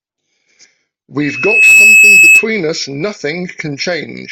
We've got something between us nothing can change.